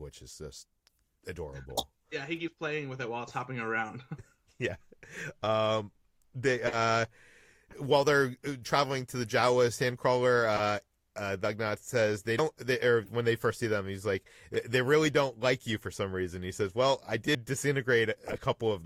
which is just adorable. yeah, he keeps playing with it while it's hopping around. yeah. Um, they, uh, while they're uh, traveling to the Jawa, Sandcrawler uh, uh, Dugnot says they don't, they, or when they first see them, he's like, they really don't like you for some reason. He says, well, I did disintegrate a couple of